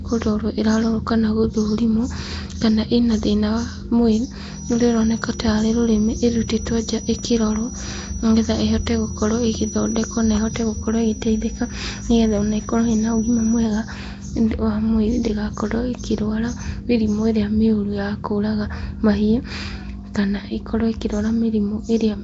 kũrorwo ĩrarorwo kana gũthũrimwo, kana ĩna thĩna wa mwĩrĩ, kũrĩa ĩroneka tarĩ rũrĩmĩ ĩrutĩtwo nja ĩkĩrorwo, nĩgetha ĩhote gũkorwo ĩgĩthondekwo na ĩhote gũkorwo ĩgĩteithĩka, nĩgetha ĩkorwo ĩna ũgima mwega wa mwĩrĩ, ndĩgakorwo ĩkĩrwara, mĩrimũ ĩrĩa mĩũru ya kũraga mahiũ, kana ĩkorwo ĩkĩrwara mĩrimũ ĩrĩa